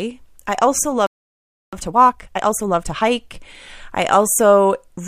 I also love to walk. I also love to hike. I also